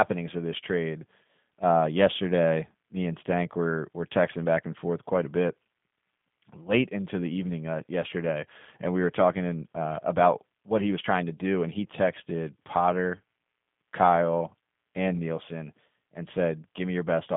happenings of this trade uh, yesterday. Me and Stank were, were texting back and forth quite a bit late into the evening uh, yesterday, and we were talking in, uh, about what he was trying to do, and he texted Potter, Kyle, and Nielsen, and said, "Give me your best